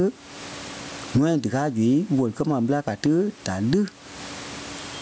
nûa díkaa zu wɛli-kɛ́-maa ɓéla kaa ti da lí